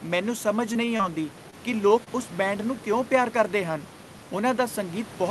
ਮੈਨੂੰ ਸਮਝ ਨਹੀਂ ਆਉਂਦੀ ਕਿ ਲੋਕ ਉਸ ਬੈਂਡ ਨੂੰ ਕਿਉਂ ਪਿਆਰ ਕਰਦੇ ਹਨ। ਉਨ੍ਹਾਂ ਦਾ ਸੰਗੀਤ ਬਹੁਤ